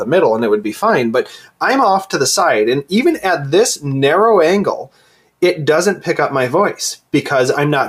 the middle and it would be fine, but I'm off to the side. And even at this narrow angle, it doesn't pick up my voice because I'm not